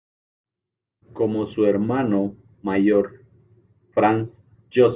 Como su hermano mayor, Franz Joseph,